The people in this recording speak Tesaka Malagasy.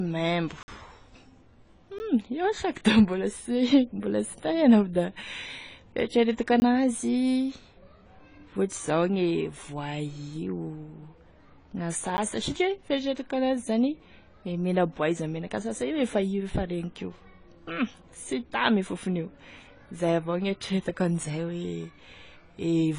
maimbo iaho saky da mbola sy mbola sy taheno aho fa da gne fieritreretako an'azy ohatry zao gne voay io gn'ansansa satria fieritreretako an'azy e menaboay izy ame menak'ansansa io efa regniky io, hum sy tamy e fofon'io, izay avao gn'eritreretiko an'izay hoe e